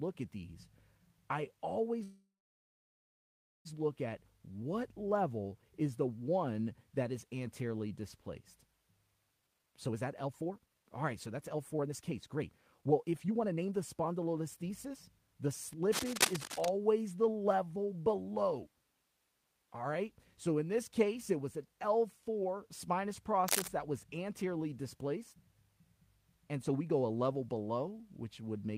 look at these, I always look at what level is the one that is anteriorly displaced? So is that L4? All right, so that's L4 in this case. Great. Well, if you want to name the spondylolisthesis, the slippage is always the level below. All right. So in this case, it was an L4 spinous process that was anteriorly displaced. And so we go a level below, which would make